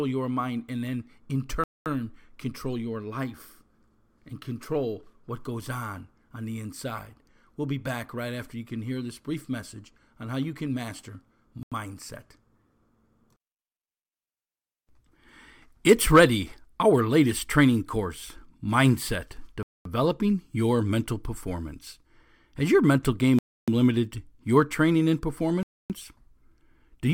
your mind and then in turn control your life and control what goes on on the inside. We'll be back right after you can hear this brief message on how you can master mindset. It's ready, our latest training course, Mindset Developing Your Mental Performance. Has your mental game limited your training and performance? Do